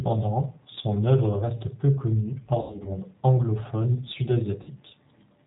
Cependant, son œuvre reste peu connue hors du monde anglophone sud-asiatique.